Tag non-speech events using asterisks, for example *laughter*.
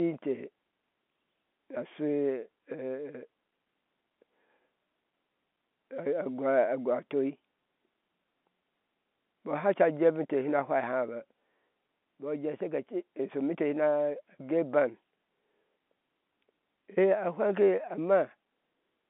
ajinte ashue *hesitation* agɔi agɔi a toi bɔɔ háca jebinte shena fwai hábá bɔɔ sai kace ke shishome ete na a goi ban i a fweŋke a mma